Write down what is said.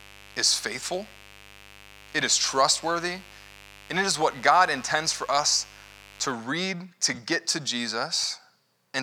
is faithful, it is trustworthy, and it is what God intends for us to read to get to Jesus and